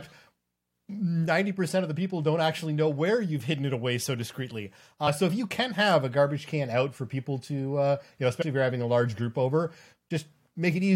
90% of the people don't actually know where you've hidden it away so discreetly. Uh, so if you can have a garbage can out for people to, uh, you know, especially if you're having a large group over, just make it